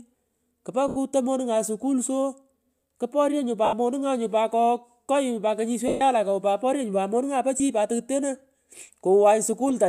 kpa kuto monungay sirkal so kuporyo nya pat monungay nyu pat kokay konyishejac lakow nyu pat monungay pochi tokuteno kuwany sukul